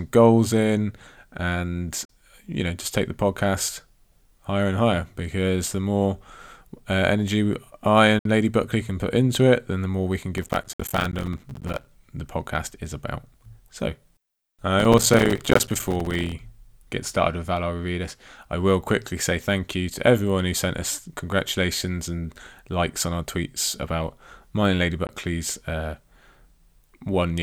goals in, and you know, just take the podcast higher and higher because the more uh, energy I and Lady Buckley can put into it, then the more we can give back to the fandom that the podcast is about. So, uh, also, just before we get started with Valar Readers, I will quickly say thank you to everyone who sent us congratulations and likes on our tweets about mine and Lady Buckley's uh, one